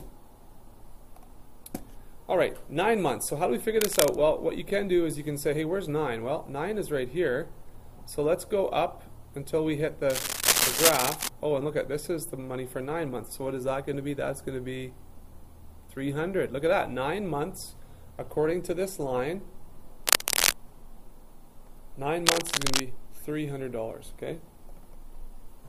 All right, nine months. So how do we figure this out? Well, what you can do is you can say, hey, where's nine? Well, nine is right here. So let's go up until we hit the, the graph. Oh, and look at this is the money for nine months. So what is that going to be? That's going to be 300. Look at that, nine months according to this line. Nine months is going to be $300, okay?